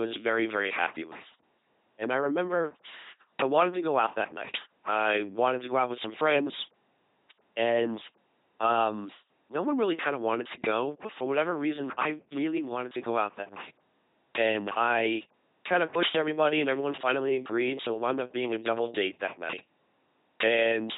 was very, very happy with. And I remember I wanted to go out that night. I wanted to go out with some friends, and um, no one really kind of wanted to go, but for whatever reason, I really wanted to go out that night. And I kind of pushed everybody, and everyone finally agreed. So it wound up being a double date that night and